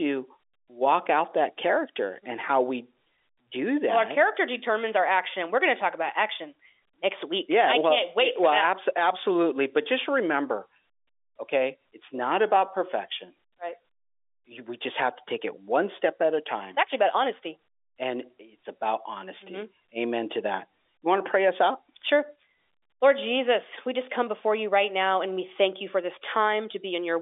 to walk out that character mm-hmm. and how we do that. Well, our character determines our action. We're going to talk about action next week. Yeah. I well, can't wait. well, abs- absolutely. But just remember, okay, it's not about perfection. Right. You, we just have to take it one step at a time. It's actually about honesty. And it's about honesty. Mm-hmm. Amen to that. You want to pray us out? Sure. Lord Jesus, we just come before you right now and we thank you for this time to be in your